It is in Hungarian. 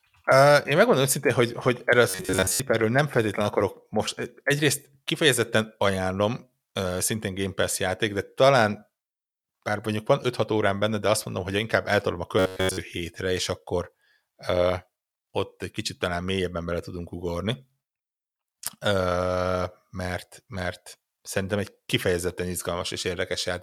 Uh, én megmondom őszintén, hogy, hogy erről a Citizen Sleeperről nem feltétlenül akarok most. Egyrészt kifejezetten ajánlom, uh, szintén Game Pass játék, de talán bár mondjuk van 5-6 órán benne, de azt mondom, hogy inkább eltolom a következő hétre, és akkor uh, ott egy kicsit talán mélyebben bele tudunk ugorni, uh, mert, mert szerintem egy kifejezetten izgalmas és érdekes játék,